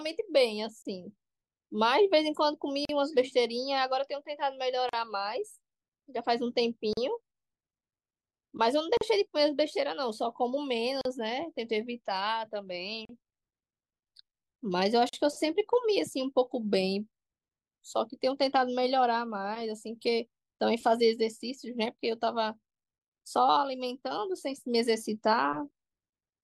bem, assim. Mas de vez em quando comi umas besteirinhas, agora eu tenho tentado melhorar mais. Já faz um tempinho. Mas eu não deixei de comer as besteiras, não. Só como menos, né? Tento evitar também. Mas eu acho que eu sempre comi assim um pouco bem, só que tenho tentado melhorar mais, assim que também fazer exercícios, né? Porque eu tava só alimentando sem me exercitar,